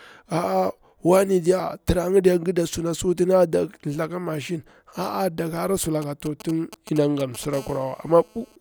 aa wane diya tra ngi diya ƙida suna si wutini da thla ka machine aa dek hara suloka, to tin ina nga msicaku rawa, amma